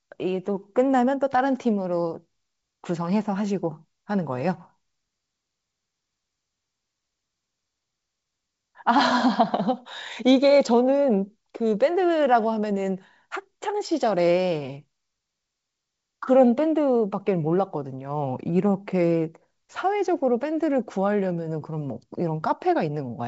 이게 또 끝나면 또 다른 팀으로 구성해서 하시고 하는 거예요? 아, 이게 저는 그 밴드라고 하면은 학창 시절에 그런 밴드밖에 몰랐거든요. 이렇게 사회적으로 밴드를 구하려면은 그럼 뭐 이런 카페가 있는 건가요?